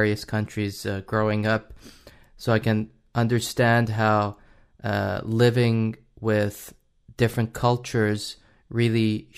various countries uh, growing up, so I can understand how uh, living with different cultures really